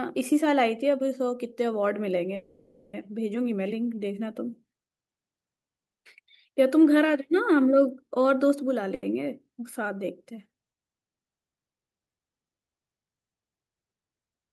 इसी साल आई थी अब इसको कितने अवार्ड मिलेंगे भेजूंगी मैं लिंक देखना तुम या तुम घर आ जाना हम लोग और दोस्त बुला लेंगे साथ देखते हैं